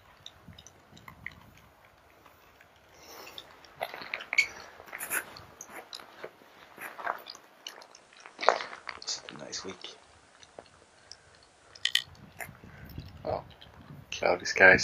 guys.